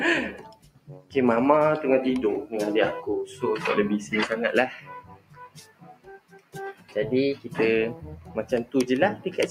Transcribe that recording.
Okay mama tengah tidur dengan adik aku So tak boleh bising sangat lah jadi kita macam tu je lah dekat